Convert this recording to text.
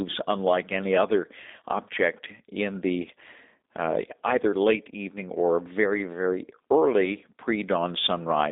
moves unlike any other object in the uh, either late evening or very, very early pre dawn sunrise